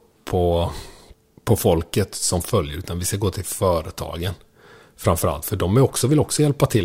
på, på folket som följer, utan vi ska gå till företagen framförallt, för de är också, vill också hjälpa till,